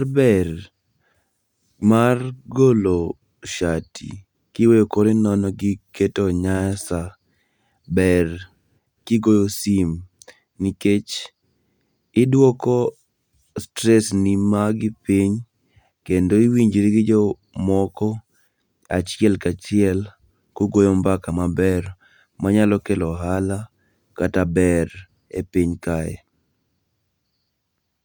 ber mar golo shati kiweyo kori nono kiketo onyasa ber kigoyo simu nikech iduoko stress ni magi piny kendo iwinjri gi jomoko achiel kachiel kugoyo mbaka maber manyalo kelo ohala kata ber e piny kae